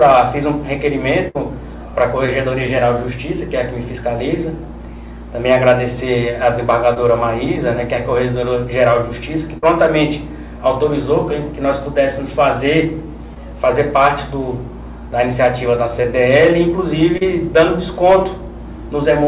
para, fiz um requerimento para a Corregedoria Geral de Justiça, que é a que me fiscaliza, também agradecer à desembargadora Maísa, né, que é a Corregedoria Geral de Justiça, que prontamente autorizou que, que nós pudéssemos fazer, fazer parte do, da iniciativa da CDL, inclusive dando desconto nos